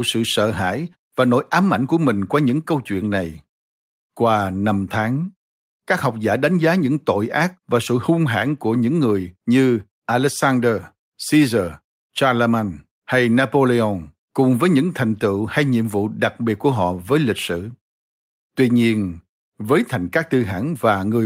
sự sợ hãi và nỗi ám ảnh của mình qua những câu chuyện này. Qua năm tháng, các học giả đánh giá những tội ác và sự hung hãn của những người như Alexander, Caesar, Charlemagne hay Napoleon cùng với những thành tựu hay nhiệm vụ đặc biệt của họ với lịch sử. Tuy nhiên, với thành các tư hãng và người